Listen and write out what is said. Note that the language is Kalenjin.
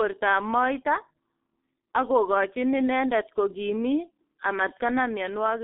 bortab moita ak kokochin inendet kokimit amatkonam mionwogik